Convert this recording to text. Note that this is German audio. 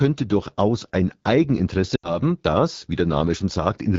könnte durchaus ein Eigeninteresse haben, das, wie der Name schon sagt, in